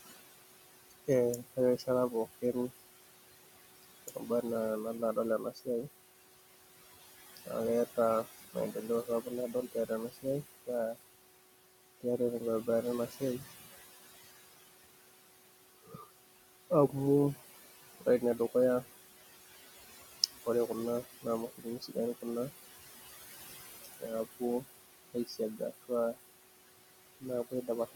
Ee ore erishata pookin naba anaa enalo adol ena siai, naa keeta maendeleo sapuk nadoolta tena siai, naa tiatua enkitobirata ena siai, amu ore ene dukuya ore Kuna naa mashinini sidain Kuna, naapuo aisiaga, ashuu aa naapuo aidapsh